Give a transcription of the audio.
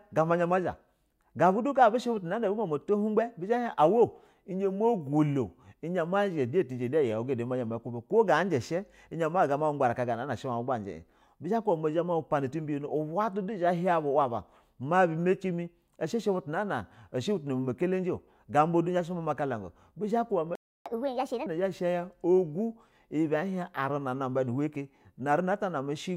goba izha mazha gabu du ka abi shi butu na ma mo to hingha izha ma zha de izha tizha di ayau mi oko ga jishi izha ma gbaraka gana na maji, in bi zha ba kuba izha ma bu pana ti biyono uba ata do izha ya pa nab u uhla ba tiha bu uhe abi ma bu ma ci mi ushi she butu na ma kalaji o jamba do izha shi mama kalago bizha ba kaba ma uhen hin izha ya shay a ogu oma a hin aruru unaba nu ihen ike arina at ana ma she